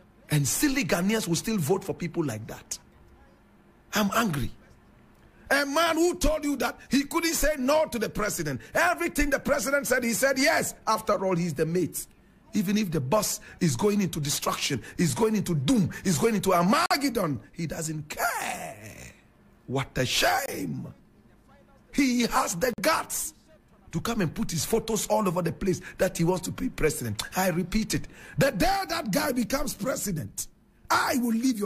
And silly Ghanaians will still vote for people like that. I'm angry. A man who told you that he couldn't say no to the president. Everything the president said, he said yes. After all, he's the mate. Even if the boss is going into destruction, is going into doom, is going into Armageddon, he doesn't care. What a shame. He has the guts to come and put his photos all over the place that he wants to be president. I repeat it. The day that guy becomes president, I will leave your